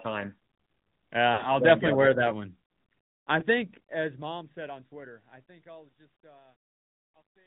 time. Uh, I'll there definitely wear that one. I think, as mom said on Twitter, I think I'll just uh, I'll save